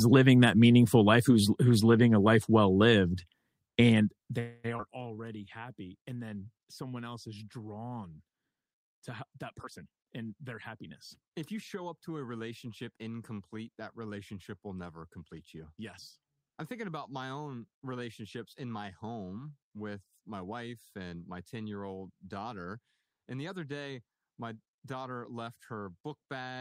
living that meaningful life, who's who's living a life well lived, and they are already happy, and then someone else is drawn to ha- that person and their happiness. If you show up to a relationship incomplete, that relationship will never complete you. Yes. I'm thinking about my own relationships in my home with my wife and my 10 year old daughter. And the other day, my daughter left her book bag